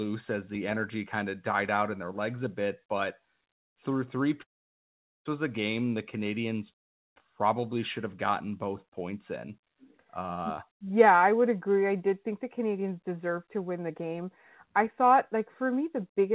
loose as the energy kind of died out in their legs a bit, but through three was a game the Canadiens probably should have gotten both points in. Uh, yeah, I would agree. I did think the Canadiens deserved to win the game. I thought, like, for me, the biggest